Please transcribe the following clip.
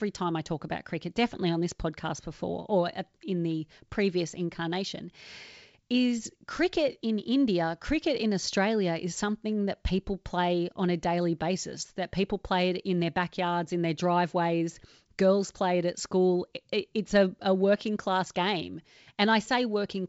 time I talk about cricket, definitely on this podcast before or in the previous incarnation, is cricket in India, cricket in Australia is something that people play on a daily basis, that people play it in their backyards, in their driveways girls play it at school. It's a, a working class game. And I say working